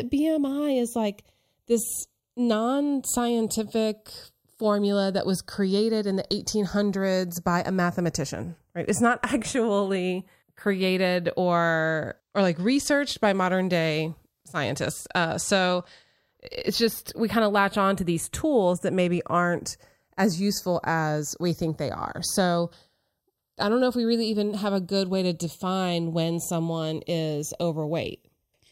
BMI is like this non scientific formula that was created in the 1800s by a mathematician, right? It's not actually created or or like researched by modern day scientists. Uh, so it's just we kind of latch on to these tools that maybe aren't as useful as we think they are. So I don't know if we really even have a good way to define when someone is overweight.